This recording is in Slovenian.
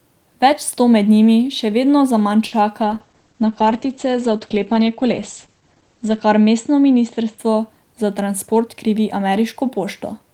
Več sto med njimi še vedno zaman čaka na kartice za odklepanje koles, za kar mestno ministrstvo za transport krivi ameriško pošto.